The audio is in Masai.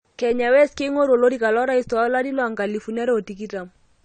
Kenye West keingoru olerika lorais 2020